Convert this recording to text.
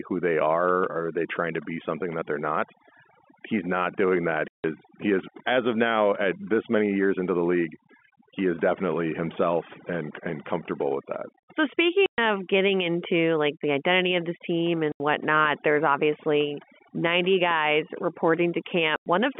who they are? Or are they trying to be something that they're not? He's not doing that. is he is as of now, at this many years into the league, he is definitely himself and and comfortable with that. So speaking of getting into like the identity of this team and whatnot, there's obviously 90 guys reporting to camp, one of